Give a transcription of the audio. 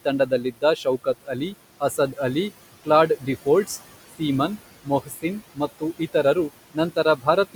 ತಂಡದಲ್ಲಿದ್ದ Shaukat Ali, Asad Ali, Claude Deefholts, Seaman, Mohsin ಮತ್ತು ಇತರರು ನಂತರ ಭಾರತೀಯ